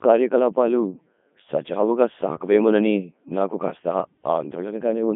కార్యకలాపాలు సజావుగా సాగవేమోనని నాకు కాస్త ఆందోళనగానే